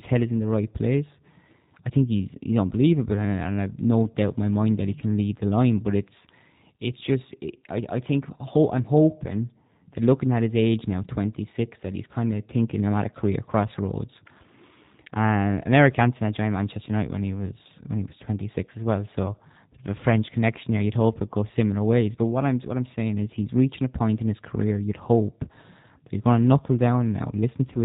head is in the right place, I think he's he's unbelievable, and, and I've no doubt in my mind that he can lead the line. But it's it's just I I think I'm hoping that looking at his age now, 26, that he's kind of thinking I'm at a career crossroads. Uh, and Eric Cantona joined Manchester United when he was when he was 26 as well. So the French connection here, you'd hope it goes similar ways. But what I'm what I'm saying is he's reaching a point in his career. You'd hope that he's going to knuckle down now, listen to